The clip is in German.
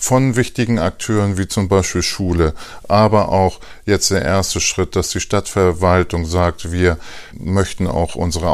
von wichtigen Akteuren wie zum Beispiel Schule, aber auch jetzt der erste Schritt, dass die Stadtverwaltung sagt, wir möchten auch unsere